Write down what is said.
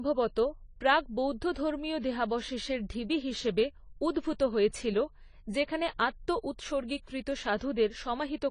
সম্ভবত প্রাক বৌদ্ধধর্মীয় দেহাবশেষের ঢিবি হিসেবে উদ্ভূত হয়েছিল যেখানে আত্ন উৎসর্গীকৃত সাধুদের সমাহিত